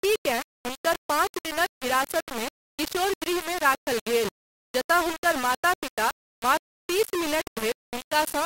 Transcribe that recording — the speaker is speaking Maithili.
लड़कीकेँ हुनकर पाँच दिनक हिरासतमे किशोर गृहमे राखल गेल जतय हुनकर माता पिता मात्र तीस मिनट धरि हुनकासँ